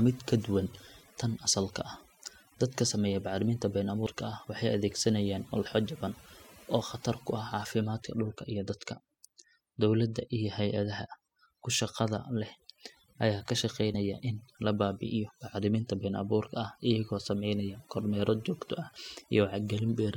mid ka duwan tan asalka ah. Dadka sameeya bacriminta been abuurka ah waxay adeegsanayaan walxo jaban oo khatar ku ah caafimaadka dhulka iyo dadka. Dowladda iyo hay’adaha ku shaqada leh ayaa ka shaqeynaya in la baabi’iyo bacriminta been abuurka ah iyagoo sameynaya kormeerro joogto ah iyo wacyigelin